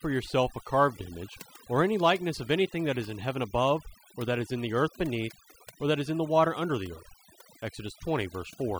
for yourself a carved image, or any likeness of anything that is in heaven above, or that is in the earth beneath, or that is in the water under the earth. Exodus 20, verse 4.